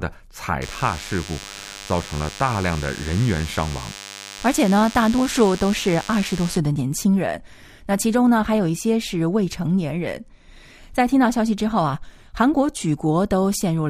的踩踏事故，造成了大量的人员伤亡，而且呢，大多数都是二十多岁的年轻人，那其中呢，还有一些是未成年人。在听到消息之后啊，韩国举国都陷入